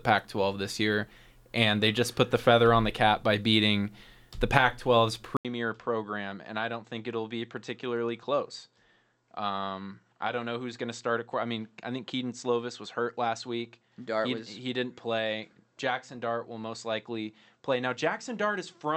Pac 12 this year, and they just put the feather on the cap by beating the Pac 12's premier program, and I don't think it'll be particularly close. Um, I don't know who's going to start a quarter. I mean, I think Kedon Slovis was hurt last week. Dart he, was... he didn't play. Jackson Dart will most likely play. Now, Jackson Dart is from